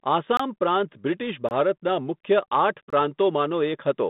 આસામ પ્રાંત બ્રિટિશ ભારતનાં મુખ્ય આઠ પ્રાંતોમાંનો એક હતો.